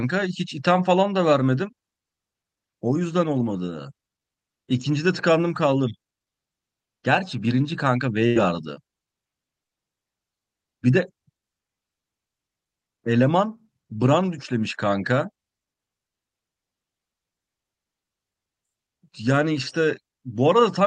kanka. Hiç item falan da vermedim. O yüzden olmadı. İkincide tıkandım kaldım. Gerçi birinci kanka Veigar'dı. Bir de eleman Brand üçlemiş kanka. Yani işte bu arada tam